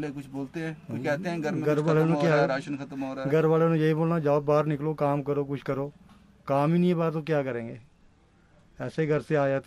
कुछ बोलते हैं हम्म। कहते हैं घर घर वालों राशन खत्म हो रहा है घर वालों ने यही बोलना जाओ बाहर निकलो काम करो कुछ करो काम ही नहीं है बाहर तो क्या करेंगे ऐसे घर से आ जाते